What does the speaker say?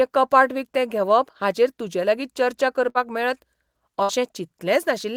कपाट विकतें घेवप हाचेर तुजेलागीं चर्चा करपाक मेळत अशें चिंतलेंच नाशिल्लें